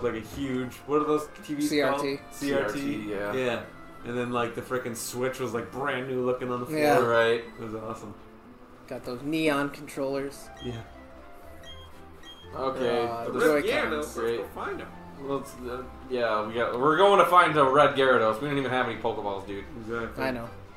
like a huge. What are those TVs CRT. called? CRT. CRT. Yeah. Yeah. And then like the freaking Switch was like brand new looking on the floor. Yeah. Right. It was awesome. Got those neon controllers. Yeah. Okay, uh, the Red Gyarados. Great. Let's find him. Let's, uh, yeah, we got. We're going to find the red Gyarados. We don't even have any Pokeballs, dude. Exactly. I know.